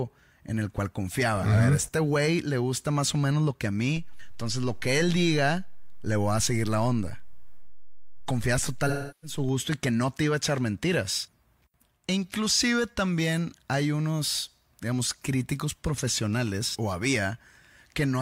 en el cual confiaba. A ver, este güey le gusta más o menos lo que a mí, entonces lo que él diga le voy a seguir la onda confías totalmente su gusto y que no te iba a echar mentiras. E inclusive también hay unos, digamos, críticos profesionales, o había, que no